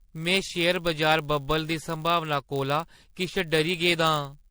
में शेयर बजार बब्बल दी संभावना कोला किश डरी गेदा आं।